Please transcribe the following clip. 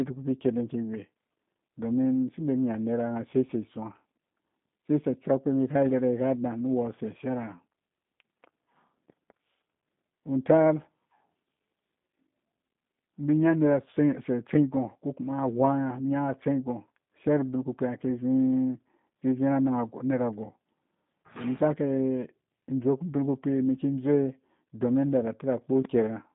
domin mum isi bemun nya uners asisei tsuwã asisei a cuukpe mum igha rhere tgha uda use ashiya ra ngha utaar mbe nya nya unera asei tsenggõõ ko kuma ngha wonghangha nya ngha tsegõõ shiya ru ubin kpukpi ki zi ranan agow, iki saki dzowe ubin kpi mun ki dzowe domin mu unera akpo kengha.